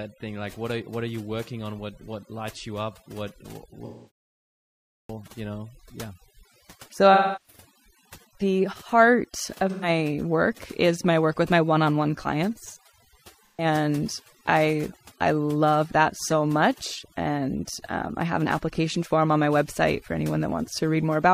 that thing. Like what are what are you working on? What what lights you up? What what how you know, yeah. So the heart of my work is my work with my one-on-one clients. And I I love that so much. And um, I have an application form on my website for anyone that wants to read more about